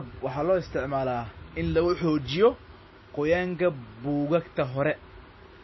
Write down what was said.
waxaa loo isticmaalaa in lagu xoojiyo qoyaanka buugaagta hore.